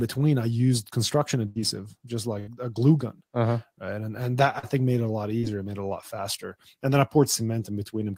between, I used construction adhesive, just like a glue gun, uh-huh. right? And and that I think made it a lot easier, it made it a lot faster. And then I poured cement in between them